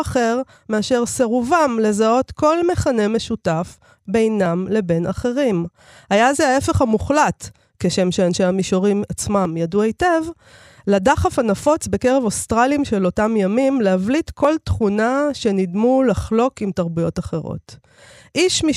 אחר מאשר סירובם לזהות כל מכנה משותף בינם לבין אחרים. היה זה ההפך המוחלט, כשם שאנשי המישורים עצמם ידעו היטב, לדחף הנפוץ בקרב אוסטרלים של אותם ימים להבליט כל תכונה שנדמו לחלוק עם תרבויות אחרות. איש